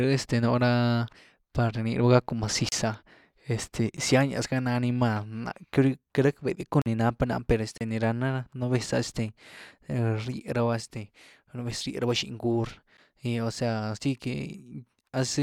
rëh, este nú ra ni rny rabá par gácku maziz’ah este zyaniaz gá nani numá máh queity-queity rack bee dya cún ni naapany náh, per este ni rána nú vez’ah este ryé raba, este nú vez ryé rabá xiny gúr, y osea así que así